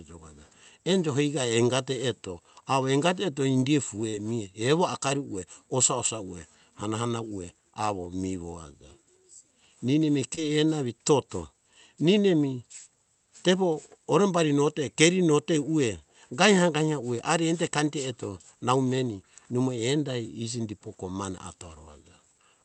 jokaja enjo hoika engato awo angato eto indiea ufue mea evo akari ueh, osa - osa ueh hana hana ue awo mivo eto aja, ninemi ke ena awo toto ninemi ke ena evi toto keri no ami ueh gainha gainha ueh ari enite kainte uh toto, nau meni nimo endai iji dipori mane atoa